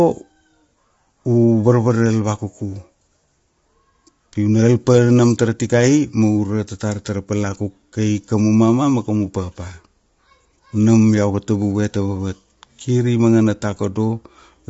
u varvaral vakuku. Pi una al pa nam taratikai ma ura tatar tara pal na kuk kai kamu mama ma kamu papa. Nam iau vatabuve tavavat. Kiri mangana takodo,